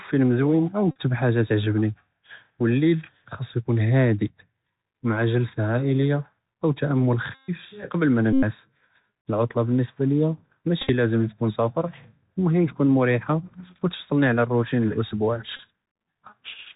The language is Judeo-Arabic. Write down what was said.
פִילם זווינ אוּ כִּנשּׁוּף חאג'ה תעַג'בּנִי, מַע ג'לְסָה עַאִלִיָה אוּ תַעַאמּול חָפִיף לפני מא נִנַעַס, אלעֻטְלַה בִּנְסְבּה ליָא מאשי לַאזִם תִכּוּן סַפָר, מֻهِימּ תִכּוּן מֻרְתַחָה ו תִפְסַלִי עלא רוטִין אלאסבּוּעִי.